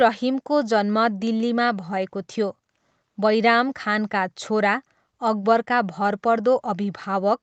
रहिमको जन्म दिल्लीमा भएको थियो, बैराम खानका छोरा, अकबरका भरपर्दो अभिभावक